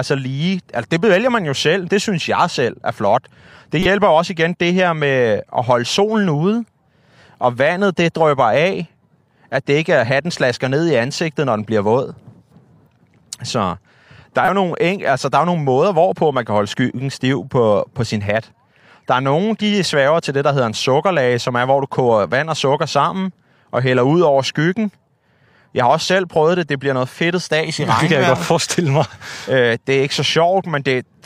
altså lige. Altså, det vælger man jo selv, det synes jeg selv er flot. Det hjælper også igen det her med at holde solen ude, og vandet det drøber af, at det ikke er hatten slasker ned i ansigtet, når den bliver våd. Så der er jo nogle, altså, der er nogle måder, hvorpå man kan holde skyggen stiv på, på sin hat. Der er nogen, de sværger til det, der hedder en sukkerlage, som er, hvor du koger vand og sukker sammen og hælder ud over skyggen. Jeg har også selv prøvet det. Det bliver noget fedtet stags i regnvejr. Det kan jeg godt forestille mig. Øh, det er ikke så sjovt, men det,